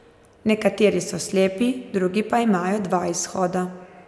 Nekateri so slepi, drugi pa imajo dva izhoda.